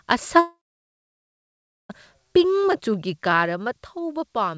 ꯑꯁꯪꯕ ꯄꯤꯡꯛ ꯃꯆꯨꯒꯤ ꯀꯥꯔ ꯑꯃ ꯊꯧꯕ